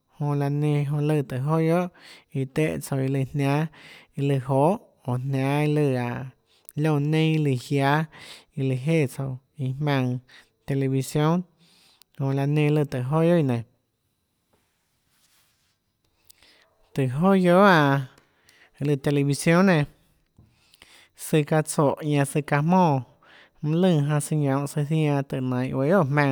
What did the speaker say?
tsouã nonê jonã laã nenã lùã tùhå joà guiohà iã téhã tsouã iã lùã jniánâ iã lùã johà oå jniánâ aå iã lùã liónã neinâ ã lùã jiáâ iã lùã jéã tsouã iã jmaønã televisión jonã laã nenã lùã tùhå joà guiohà iã nenã tùhå joà guiohà aå lùã televisión nenã søã çaã tsóhå ñanã søã çaã jmónã mønâ lùnã janã søã ñounhå zianã tùhå nainhå guéâ guiohà óå jmaønã